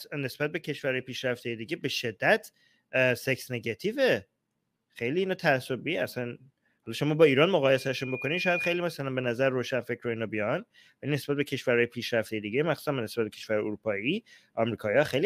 نسبت به کشور پیشرفته دیگه به شدت سکس نگتیوه خیلی اینو تعصبی اصلا شما با ایران مقایسهشون بکنین شاید خیلی مثلا به نظر روشن فکر اینا بیان ولی نسبت به کشورهای پیشرفته دیگه مخصوصا نسبت به کشور اروپایی آمریکایی‌ها خیلی